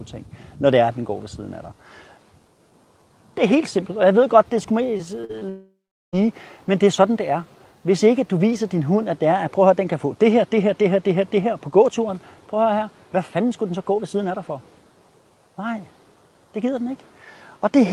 ting, når det er, at den går ved siden af dig. Det er helt simpelt, og jeg ved godt, det er øh, sige, men det er sådan, det er. Hvis ikke du viser din hund, at det er, at prøv at høre, den kan få det her, det her, det her, det her, det her på gåturen. Prøv at høre her. Hvad fanden skulle den så gå ved siden af dig for? Nej, det gider den ikke. Og det er